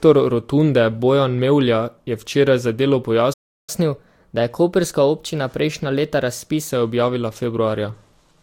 Rotunde Bojan Mevlja je včeraj za Delo pojasnil, da je koprska občina prejšnja leta razpise objavila februarja.